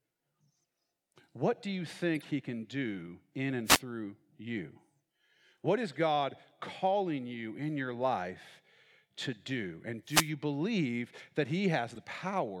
what do you think he can do in and through you? What is God calling you in your life to do? And do you believe that he has the power